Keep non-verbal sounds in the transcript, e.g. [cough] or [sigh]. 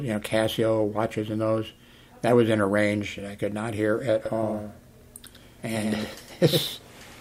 you know, Casio watches and those, that was in a range that I could not hear at all. And [laughs] this